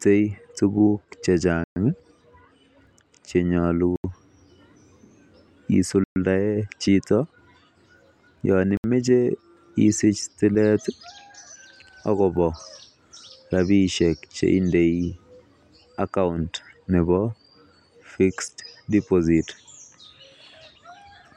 tuugk che chang ch enyolu isuldaen chito yon imoche itil tilet agobo rabishek che indei account nebo fixed deposit.